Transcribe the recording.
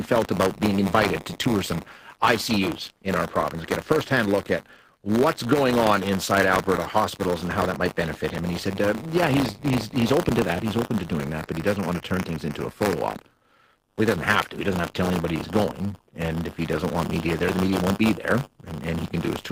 felt about being invited to tour some ICUs in our province, get a first-hand look at what's going on inside Alberta hospitals and how that might benefit him. And he said, uh, "Yeah, he's he's he's open to that. He's open to doing that, but he doesn't want to turn things into a photo op." Well, he doesn't have to. He doesn't have to tell anybody he's going. And if he doesn't want media there, the media won't be there, and, and he can do his